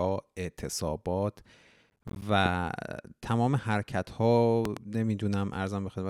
اعتصابات و تمام حرکت ها نمیدونم ارزم به خدمت